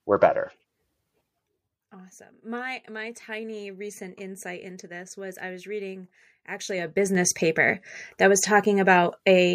were better. Awesome. My my tiny recent insight into this was I was reading actually a business paper that was talking about a